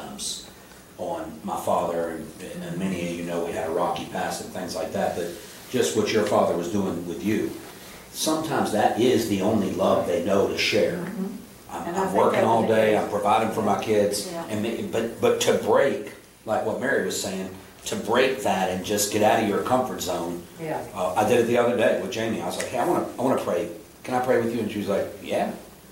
sometimes on my father, and, and many of you know we had a rocky past and things like that, but just what your father was doing with you. Sometimes that is the only love they know to share. Mm-hmm. I'm, I'm working all day, I'm providing for my kids, yeah. and but but to break, like what Mary was saying, to break that and just get out of your comfort zone. Yeah. Uh, I did it the other day with Jamie. I was like, hey, I want to I want to pray. Can I pray with you? And she was like, yeah.